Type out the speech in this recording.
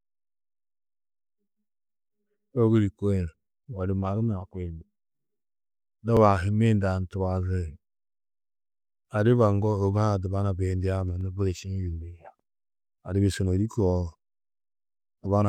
Ôguu guyunu, Wadi Maru na guyunu doba hîme hundã ni tubazi. Adiba ŋgo ôgo-ã dubana guyindiã mannu budi šiĩ yûduri. Adibi sûnodi koo dubana